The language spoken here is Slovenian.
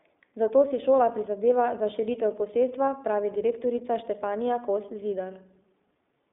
Zato si šola prizadeva za širitev posestva, pravi direktorica Štefanija Kos Zidar.